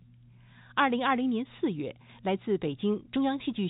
二零二零年四月，来自北京中央戏剧